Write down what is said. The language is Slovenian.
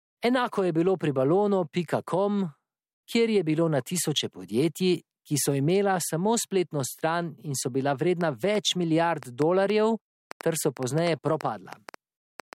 Enako je bilo pri balonu pika kom, kjer je bilo na tisoče podjetij, ki so imela samo spletno stran in so bila vredna več milijard dolarjev ter so pozneje propadla.